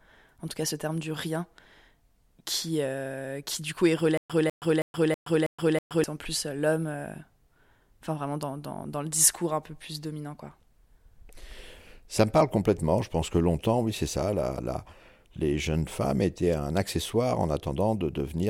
en tout cas ce terme du rien, qui, euh, qui du coup est relatif est en plus l'homme, enfin vraiment dans, le discours un peu plus dominant, quoi. Ça me parle complètement. Je pense que longtemps, oui, c'est ça. La, la, les jeunes femmes étaient un accessoire en attendant de devenir